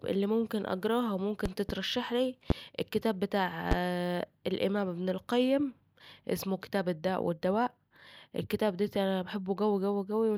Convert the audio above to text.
الي ممكن اقراها او ممكن تترشحي الكتب بتاع الامام ابن القيم كتاب اسمه الداء و الدواء ، الكتاب داتي انا بحبه قوي قوي